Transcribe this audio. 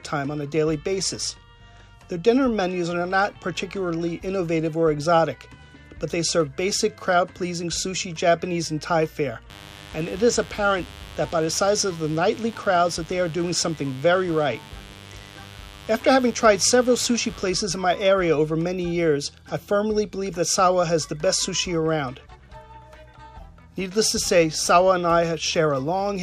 time on a daily basis. Their dinner menus are not particularly innovative or exotic, but they serve basic crowd pleasing sushi, Japanese, and Thai fare, and it is apparent that by the size of the nightly crowds that they are doing something very right. After having tried several sushi places in my area over many years, I firmly believe that Sawa has the best sushi around. Needless to say, Sawa and I share a long